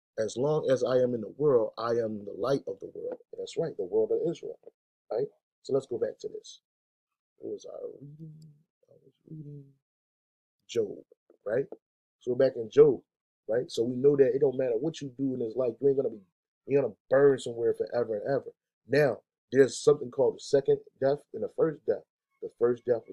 As long as I am in the world, I am the light of the world. that's right, the world of Israel. Right? So let's go back to this. What was I reading? I was reading Job, right? So back in Job, right? So we know that it don't matter what you do in this life, you ain't gonna be you're gonna burn somewhere forever and ever. Now, there's something called the second death and the first death. The first death